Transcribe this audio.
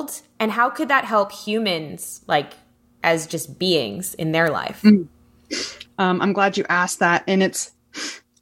and how could that help humans like as just beings in their life mm. um, i'm glad you asked that and it's